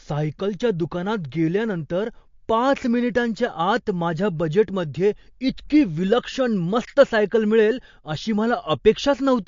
सायकलच्या दुकानात गेल्यानंतर पाच मिनिटांच्या आत माझ्या बजेटमध्ये इतकी विलक्षण मस्त सायकल मिळेल अशी मला अपेक्षाच नव्हती.